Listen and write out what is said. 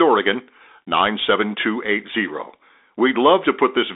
Oregon 97280. We'd love to put this